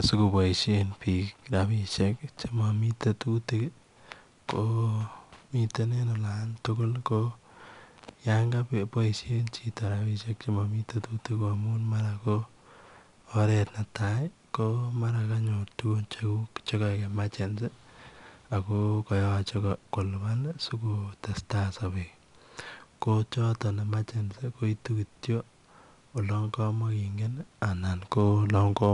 sikoboisien biik ko miten en olaan tugul ko yaan ka boisein chitoo rapinik che mamii tetutik ko mara ko oret ne tai ko mara tuguun che mara kaeg [emergency] ako kayachei kolupaan ii sikotestai sabeet ko chotoon [emergency] koituu kityoi olaan kamakingeen ko noon koma